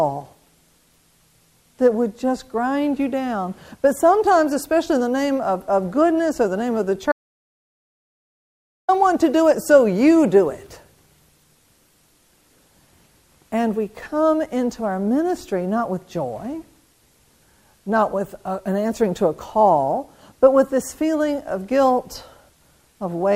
all, that would just grind you down. But sometimes, especially in the name of, of goodness or the name of the church, someone to do it, so you do it. And we come into our ministry not with joy, not with a, an answering to a call, but with this feeling of guilt, of